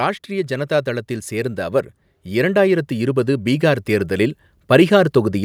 ராஷ்டிரிய ஜனதா தளத்தில் சேர்ந்த அவர் இரண்டாயிரத்து இருபது பீகார் தேர்தலில் பாிஹாா் தொகுதியில்